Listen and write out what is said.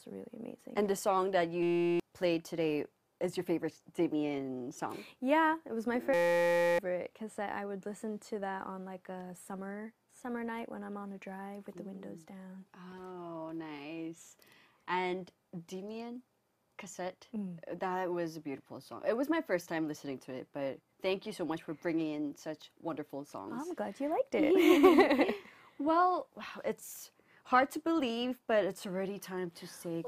really amazing. And the song that you played today is your favorite Demian song? Yeah, it was my mm. first favorite cassette. I would listen to that on like a summer summer night when I'm on a drive with the windows down. Oh, nice. And Demian cassette. Mm. That was a beautiful song. It was my first time listening to it, but thank you so much for bringing in such wonderful songs. I'm glad you liked it. well, it's hard to believe, but it's already time to say